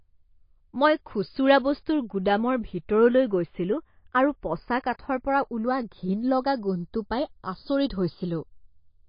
মই খুচুৰা বস্তুৰ গুদামৰ ভিতৰলৈ গৈছিলো আৰু পচা কাঠৰ পৰা ওলোৱা ঘিণ লগা গোন্ধটো পাই আচৰিত হৈছিলোঁ।